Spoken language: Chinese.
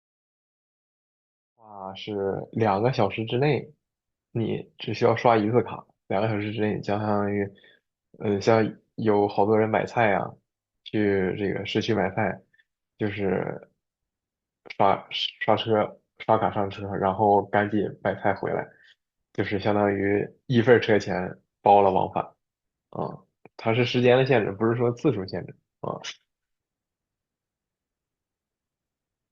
说过。在阿德的话是两个小时之内，你只需要刷一次卡，两个小时之内，相当于，呃，像有好多人买菜啊，去这个市区买菜，就是刷刷车刷卡上车，然后赶紧买菜回来，就是相当于一份儿车钱包了往返啊。它是时间的限制，不是说次数限制啊。